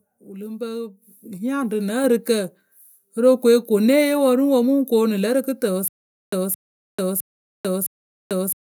hiaŋ rǝ nǝ ǝrɨkǝ. Worokoe ko ŋ née yee wǝ rǝ ŋ wǝ mǝ koonu lǝ rǝ kɨtǝǝwǝ